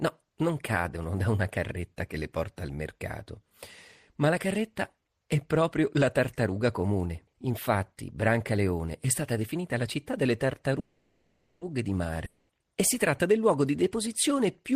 No, non cadono da una carretta che le porta al mercato, ma la carretta è proprio la tartaruga comune. Infatti, Brancaleone è stata definita la città delle tartarughe di mare e si tratta del luogo di deposizione più